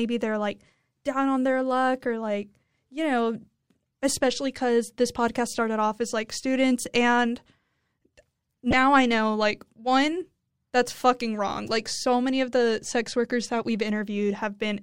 maybe they're like down on their luck or like, you know, especially because this podcast started off as like students and now I know like one, that's fucking wrong. Like, so many of the sex workers that we've interviewed have been